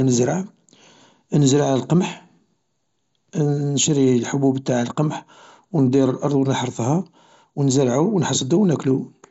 نزرع ، نزرع القمح ، نشري الحبوب تاع القمح و ندير الارض و نحرثها ، و نزرعو و نحصدو و ناكلو